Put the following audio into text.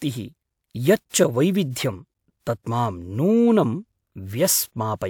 यच्च वैविध्यं तत् मां नूनं व्यस्मापयत्।